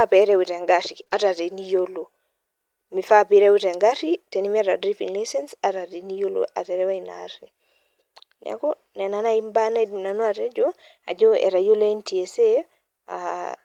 pireuta ata teniyiolo aterewa inaari neaku nona mbaa naidim atejo etayiolo ntsa